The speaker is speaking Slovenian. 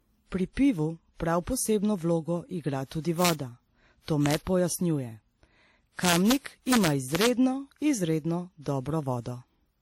Pri pivu prav posebno vlogo igra tudi voda, Tome pojasnjuje: "Kamnik ima izredno, izredno dobro vodo.